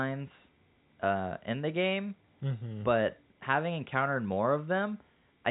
designs uh, in the game, mm-hmm. but having encountered more of them, I